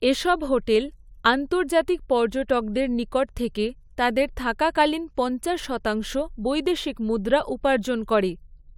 এসব হোটেল, আন্তর্জাতিক পর্যটকদের নিকট থেকে, তাদের থাকাকালীন পঞ্চাশ শতাংশ বৈদেশিক মুদ্রা উপার্জন করে।